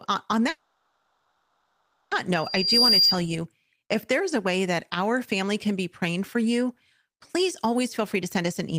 on that note, I do want to tell you if there's a way that our family can be praying for you, please always feel free to send us an